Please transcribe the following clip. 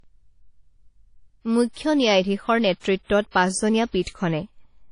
মুখ্য ন্যায়াধীশৰ নেতৃত্বত পাঁচজনীয়া পীঠখনে